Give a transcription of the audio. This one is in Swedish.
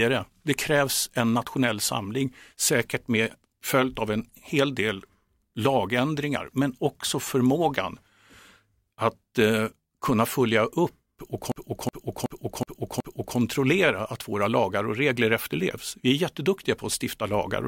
tidigare, det krävs en nationell samling, säkert med följt av en hel del lagändringar, men också förmågan att eh, kunna följa upp och kontrollera att våra lagar och regler efterlevs. Vi är jätteduktiga på att stifta lagar